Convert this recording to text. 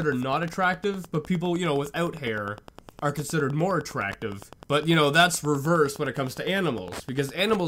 not attractive, but people, you know, without hair are considered more attractive. But, you know, that's reversed when it comes to animals, because animals